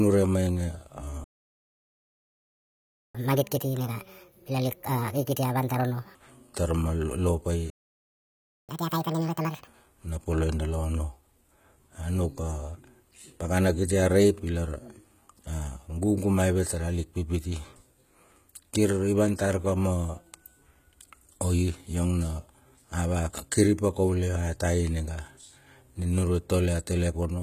nunure mainge a magit kiti ninga lalik a i kiti a van tar onno tar ma lopai atia tai di nunure tabar na poloe da onno. Anuk apakana kiti a rei ap ilar a gugu maive, tir a lik pipiti, kir ivan tarka ma oi, yong na ava kiripa kaule oa tai ninga nunure tole a telek onno